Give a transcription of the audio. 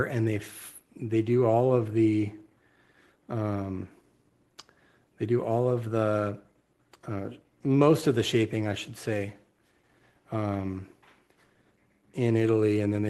and they they do all of the um, they do all of the uh, most of the shaping, I should say, um, in Italy, and then they